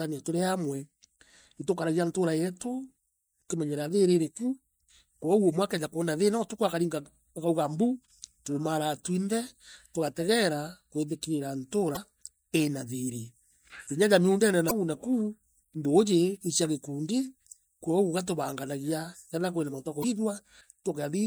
turi amwe itukaragia ntuura yeetu tukimenyeraa thiiri iri ku kwou umwe akeja kwona thiina utuku akaringa kinya ja miundene nau nduuji i cia gikundi kwou gathu banganagia kethira kwina mantu kuthithia tukathithia